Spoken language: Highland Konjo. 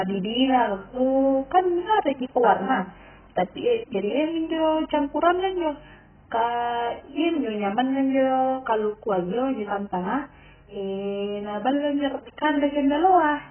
didi na, nu kan nu sare ji pewarna tapi iya, jadi iya minjo campurang na injo ka iyaminjo nyamang na injo kalukua injo-injo santanga na ballo injo ro ri kanre cendoloa.